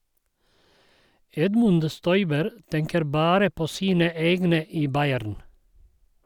Edmund Stoiber tenker bare på sine egne i Bayern.